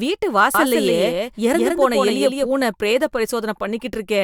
வீட்டு வாசலிலேயே இறந்து போன எலிய பூனை பிரேத பரிசோதன பண்ணிக்கிட்டு இருக்கே,